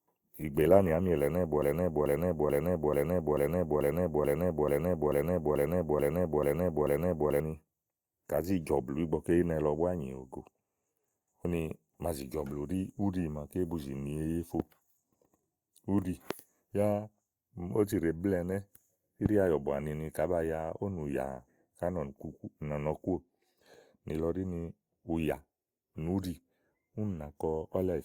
ìgbè láni àámi èle ɛnɛ́ɛ̀ bù wa ni kàá zi jɔ̀ blù ígbɔké ínɛ lɔ búá nyì òwo go. úni màa zì jɔ̀ blù ɖí úɖì màaké bu zì ní eyéfo, úɖì yá ówò òó zi ɖèé bléè ɛnɛ́ íɖìàyɔ̀bɔ̀ áni ni kàá ba ówò nùyá nɔ̀nɔkuówò. nìlɔ ɖí ni ùyá nì úɖì úni nàa kɔ ɔ̀lɛ̀